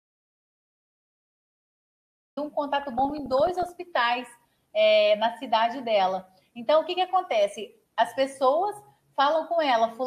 um contato bom em dois hospitais é, na cidade dela. Então, o que, que acontece? As pessoas falam com ela,